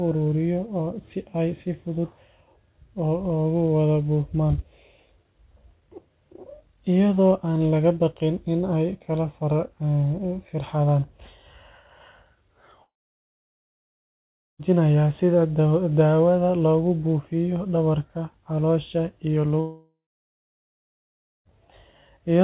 ururiyo si ay si fudud ugu wada buufmaan, iyadoo aan laga baqin in ay kala firxadaan. muujinayaa sida daawada loogu buufiyo dhabarka, caloosha iyo lugaha